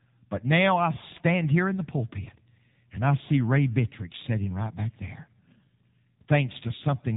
But now I stand here in the pulpit and I see Ray Bittrich sitting right back there, thanks to something